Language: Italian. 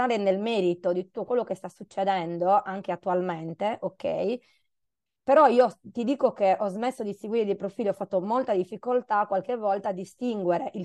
nel merito di tutto quello che sta succedendo anche attualmente, ok? Però io ti dico che ho smesso di seguire dei profili, ho fatto molta difficoltà qualche volta a distinguere il